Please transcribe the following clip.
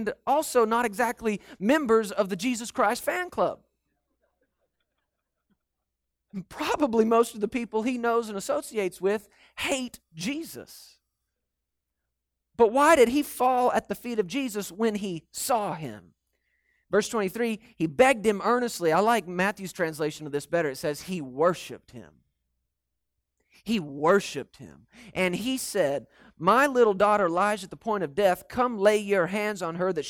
also not exactly members of the Jesus Christ fan club. Probably most of the people he knows and associates with hate Jesus. But why did he fall at the feet of Jesus when he saw him? Verse 23, he begged him earnestly. I like Matthew's translation of this better. It says, he worshiped him. He worshiped him. And he said, My little daughter lies at the point of death. Come lay your hands on her that